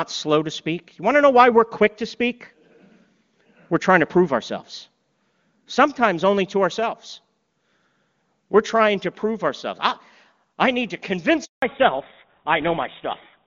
slow to speak? You want to know why we're quick to speak? We're trying to prove ourselves, sometimes only to ourselves. We're trying to prove ourselves. I, I need to convince myself I know my stuff.